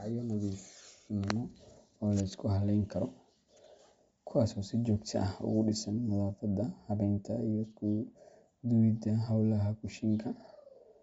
oo lisku haleyn karo si jogto ah ogu disan duwida howlaha moshinka